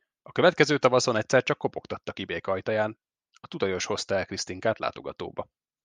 A következő tavaszon egyszer csak kopogtattak Ibék ajtaján: a tutajos hozta el Krisztinkát látogatóba.